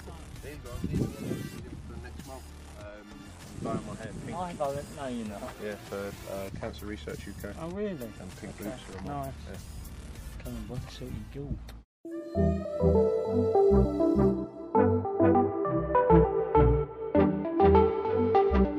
These are, these are for next month. Um, I'm dyeing my hair pink. I don't, no you're not. Yeah, for uh, Cancer Research UK. Oh really? And pink okay. boots are on nice. Yeah. What once we you go.